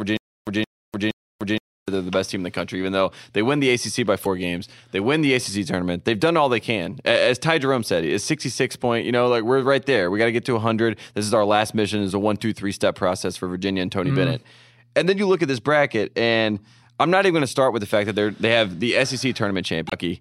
that they're the best team in the country, even though they win the ACC by four games. They win the ACC tournament. They've done all they can. As Ty Jerome said, it's 66 point. You know, like we're right there. We got to get to 100. This is our last mission. It's a one, two, three step process for Virginia and Tony mm. Bennett. And then you look at this bracket and. I'm not even going to start with the fact that they they have the SEC tournament champion Kentucky. Yep.